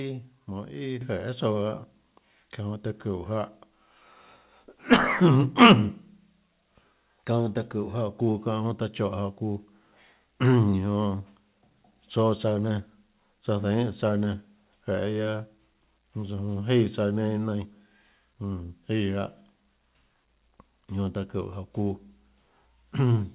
ià jmonå ià jeê guiohà tsouã lahâ çáhã jonã taã çúhå jáhã çánhã jonã taã çúhå jahã çuuã çánã jonã taã chó jahã çuuã iã jonã tsóâ tsaøã nénâ tsaã zeinhê tsaøã nénâ jeê guiaâ jíã tsaøã nénâ iâ nainãmm jíã jáhã iã jonã taã çúhå jáh çuuã